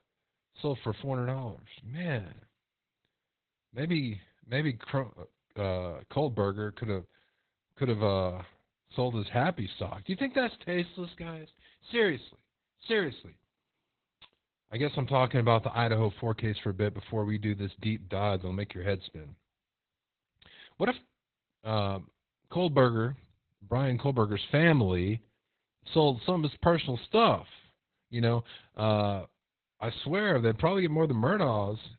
sold for four hundred dollars. Man, maybe maybe uh, could have could have uh, sold his happy stock. Do you think that's tasteless, guys? Seriously, seriously. I guess I'm talking about the Idaho 4 case for a bit before we do this deep dive that'll make your head spin. What if uh, Bryan Kohberger's family, sold some of his personal stuff? You know, uh, I swear they probably get more than Murdaugh's,